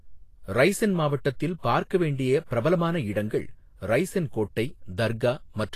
ரைஸென் மாவட்டத்தில் பார்க்க வேண்டிய பிரபலமான இடங்கள் ரைஸென் கோட்டை, தர்கா மற்றும்